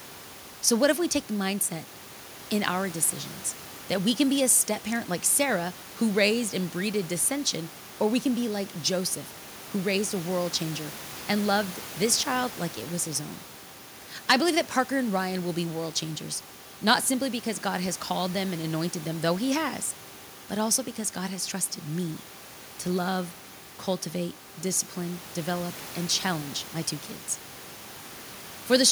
So, what if we take the mindset in our decisions. That we can be a step parent like Sarah, who raised and breeded dissension, or we can be like Joseph, who raised a world changer and loved this child like it was his own. I believe that Parker and Ryan will be world changers, not simply because God has called them and anointed them, though He has, but also because God has trusted me to love, cultivate, discipline, develop, and challenge my two kids. For the